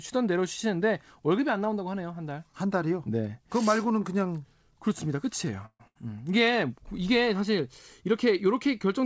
쉬던 대로 쉬시는데 월급이 안 나온다고 하네요, 한 달. 한 달이요? 네. 그거 말고는 그냥 그렇습니다. 끝이에요. 음. 이게 이게 사실 이렇게 이렇게 결정되면